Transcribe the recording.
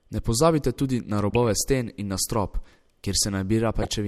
Ne pozabite tudi na robove sten in na strop, kjer se nabira pajčevina.